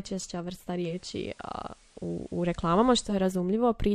najčešća vrsta riječi u, reklamama što je razumljivo. Pridjev